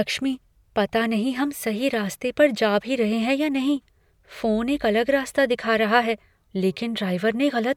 लक्ष्मी, पता नहीं हम सही रास्ते पर जा भी रहे हैं या नहीं। फोन एक अलग रास्ता दिखा रहा है, लेकिन ड्राइवर ने गलत